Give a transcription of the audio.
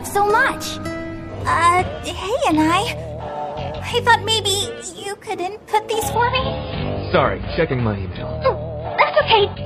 so much. Uh, hey, and I. I thought maybe you could input these for me? Sorry, checking my email. Oh, that's okay.